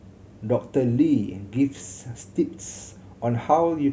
Doctor Lee gives tips on how you